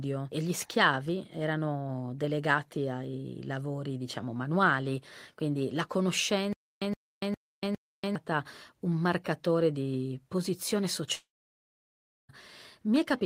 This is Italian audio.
e gli schiavi erano delegati ai lavori, diciamo, manuali, quindi la conoscenza considerata un marcatore di posizione sociale mi è